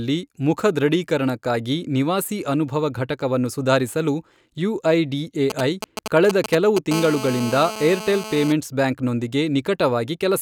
ಮುಖ ದೃಢೀಕರಣಕ್ಕಾಗಿ ನಿವಾಸಿ ಅನುಭವ ಘಟಕವನ್ನು ಸುಧಾರಿಸಲು ಯುಐಡಿಎಐ ಕಳೆದ ಕೆಲವು ತಿಂಗಳುಗಳಿಂದ ಏರ್ಟೆಲ್ ಪೇಮೆಂಟ್ಸ್ ಬ್ಯಾಂಕ್ ನೊಂದಿಗೆ ನಿಕಟವಾಗಿ ಕೆಲಸ